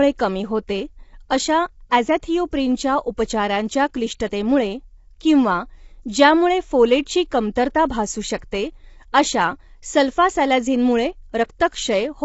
कमी होते अशा ॲझॅथिओप्रिनच्या उपचारांच्या क्लिष्टतेमुळे किंवा ज्यामुळे फोलेटची कमतरता भासू शकते अशा सल्फासॅलाझिनमुळे रक्तक्षय